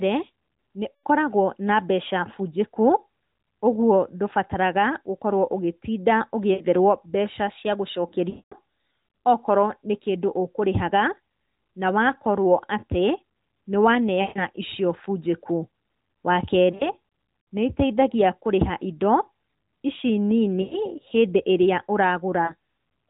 nĩ ũkoragwo na mbeca bunjĩku, kũguo ndũbataraga gũkorwo ugĩtinda ũgĩetherwo mbeca cia gũcokerio okorwo nĩ kĩndũ ũkũrĩhaga na wakorwo atĩ nĩ waneana icio bunjĩku. Wa kerĩ, nĩ ĩteithagia kũrĩha indo ici nini hĩndĩ ĩrĩa ũragũra